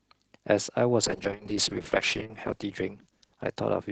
as I was enjoying this refreshing healthy drink I thought of